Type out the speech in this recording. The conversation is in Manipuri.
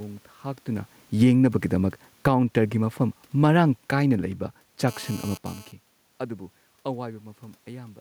ꯊꯣꯡ-ꯊꯥꯛꯇꯨꯅ ꯌꯦꯡꯅꯕꯒꯤꯗꯃꯛ ꯀꯥꯎꯟꯇꯔꯒꯤ ꯃꯐꯝ ꯃꯔꯥꯡ ꯀꯥꯏꯅ ꯂꯩꯕ ꯆꯥꯛꯁꯪ ꯑꯃ ꯄꯥꯝꯈꯤ, ꯑꯗꯨꯕꯨ ꯑꯋꯥꯏꯕ ꯃꯐꯝ ꯑꯌꯥꯝꯕ